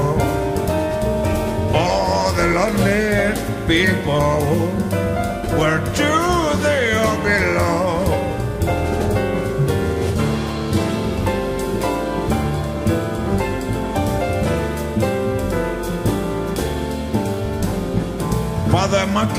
All the lonely people. Where do they all belong? Father